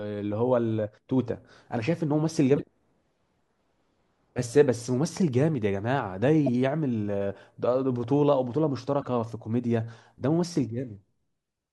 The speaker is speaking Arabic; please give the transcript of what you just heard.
آه، اللي هو التوته انا شايف ان هو ممثل جامد بس بس ممثل جامد يا جماعة ده يعمل آه، ده ده بطولة أو بطولة مشتركة في كوميديا ده ممثل جامد